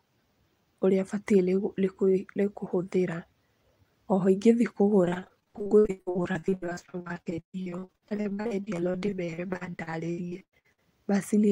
ũrĩa bataire kũhũthĩra. Oho ingĩthiĩ kũgũra, kũu ngũthiĩ kũgũra thĩinĩ wa subamaketi ĩyo arĩa marendia nondĩmere mandarĩrie macini